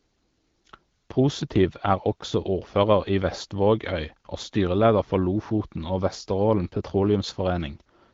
Positiv er også ordfører i Vestvågøy og styreleder for Lofoten og Vesterålen Petroleumsforening,